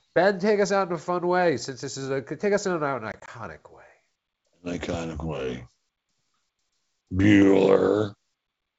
Ben, take us out in a fun way, since this is a, take us out in an iconic way. An iconic way. Bueller,